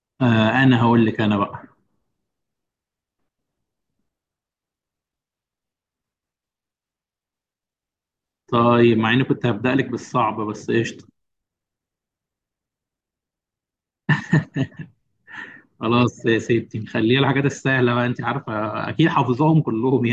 أه، أنا هقول لك أنا بقى طيب مع إني كنت هبدأ لك بالصعب بس إيش خلاص يا ستي خليها الحاجات السهله بقى انت عارفه اكيد حافظاهم كلهم